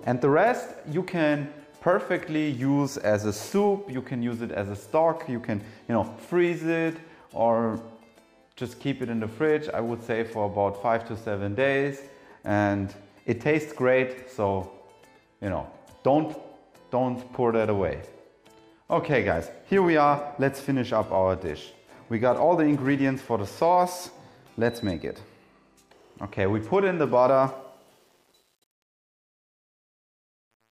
And the rest you can perfectly use as a soup. You can use it as a stock. You can, you know, freeze it or just keep it in the fridge. I would say for about five to seven days. And it tastes great, so, you know, don't, don't pour that away. Okay guys, here we are. Let's finish up our dish. We got all the ingredients for the sauce. Let's make it. Okay, we put in the butter. Go down